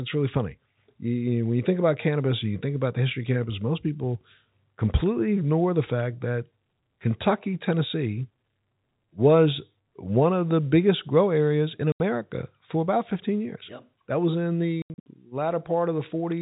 it's really funny. when you think about cannabis and you think about the history of cannabis, most people completely ignore the fact that Kentucky, Tennessee was one of the biggest grow areas in America for about 15 years. Yep. That was in the latter part of the 40s,